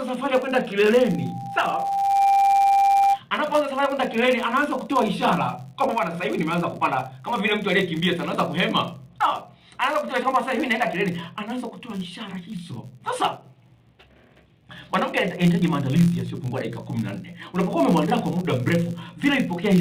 safari ya kwenda kileleni, sawa anapoanza safari ya kwenda kileleni, anaanza kutoa ishara kwamba bwana, sasa hivi nimeanza kupanda, kama vile mtu aliyekimbia sasa anaanza kuhema. sawa anaanza kutoa kwamba sasa hivi naenda kileleni, anaanza kutoa ishara hizo. Sasa Mwanamke anahitaji maandalizi yasiyopungua dakika kumi na nne. Unapokuwa umemwandaa kwa muda mrefu, vile vipokea